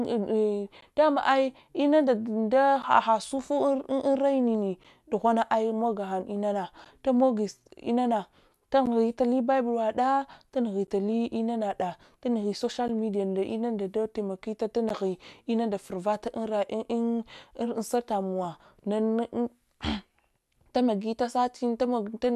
tahaha sunfa unrane dughawo ai moghan inana tamogi inana lunughilili hible laɗa tunughro manada tunughili social media nda kunde dataimakita tunughi inunɗa faravata unsarta mowa tamagito searching lamog